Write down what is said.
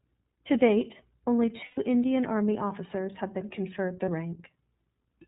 To date, only two Indian Army officers have been conferred the rank.